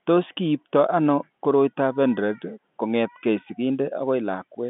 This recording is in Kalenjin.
Tos kiipto ano koroitoab Pendred kong'etke sigindet akoi lakwet?